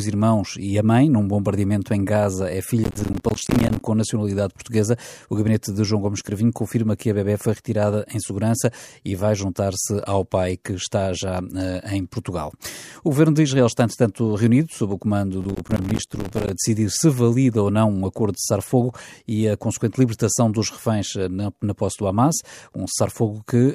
irmãos e a mãe num bombardeamento em Gaza é filha de um palestiniano com nacionalidade portuguesa. O gabinete de João Gomes Cravinho confirma que a bebê foi retirada em segurança e vai juntar-se ao pai que está já eh, em Portugal. O governo de Israel está, entretanto, reunido sob o comando do primeiro-ministro para decidir se valida ou não um acordo de cessar-fogo e a consequente libertação dos reféns eh, na, na posse do Hamas, um cessar-fogo que